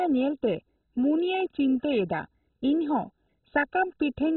ᱧᱮᱞᱛᱮ ᱢᱩᱱᱤᱭᱟᱹᱭ ᱪᱤᱱᱛᱟᱹ ᱮᱫᱟ ᱾ᱤᱧ ᱦᱚᱸ ᱥᱟᱠᱚᱢ ᱯᱤᱴᱷᱟᱹᱧ